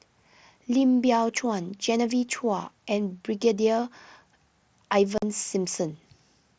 Lim Biow Chuan Genevieve Chua and Brigadier Ivan Simson